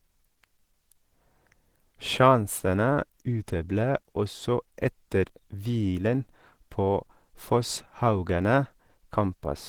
Sjansene uteble også etter hvilen på Fosshaugane Campus.